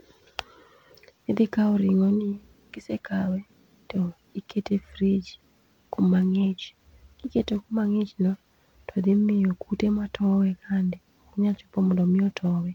Idhi kao ring'o ni to ka isekawe to ikete e fridge kuma ng'ich. Kikete kuma ng'ich no to dhi miyo kute matowe kande ok nyal chopo mondo mi otowe.